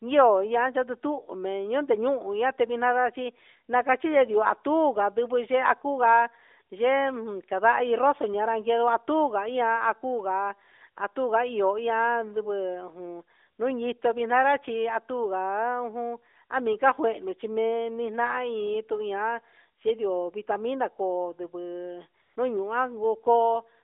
yoi ya yati tuhun ne mee ndetehe uhun atevi ndana chi na cachi yee tuu va ndivɨ yee a cuu va yee ta javahi rosen yee ran yee a tu va ia a jun va a tu va iyo ihva iti nadivi jun un iti nda ra vi chi a tu va jun amiga juehnu chi na mee ni nain in tuvian jan chi yoo vitamina coo sivɨ un uhun cuu coo